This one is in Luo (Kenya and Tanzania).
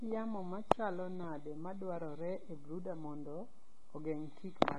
yamo machalo nade madwarore e brooder mondo ogeng tik